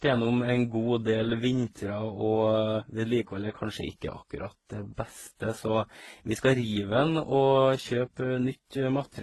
gjennom en god del vintre og vedlikeholdet er kanskje ikke akkurat det beste, så vi skal rive den og kjøpe nytt materiale.